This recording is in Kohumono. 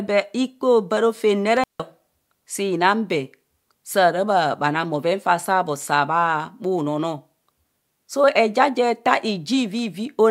but ikpe huba rofem re ro sii nang bee saa rabhnang faa saa unonoo. so eja je taa ija ivivi